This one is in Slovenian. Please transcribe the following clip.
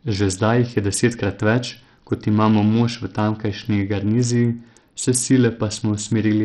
Že zdaj jih je desetkrat več, kot imamo mož v tamkajšnji garniziji, vse sile pa smo usmerili